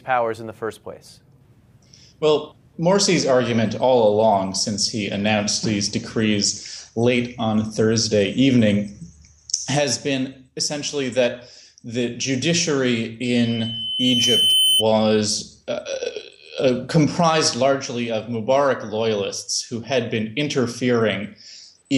powers in the first place? Well, Morsi's argument all along, since he announced these decrees late on Thursday evening, has been essentially that the judiciary in Egypt was uh, uh, comprised largely of Mubarak loyalists who had been interfering